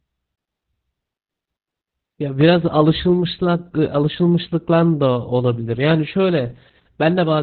Ya biraz alışılmışlık alışılmışlıklan da olabilir. Yani şöyle ben de